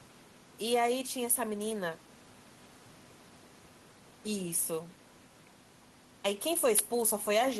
E aí tinha essa menina, isso. Aí quem foi expulsa foi a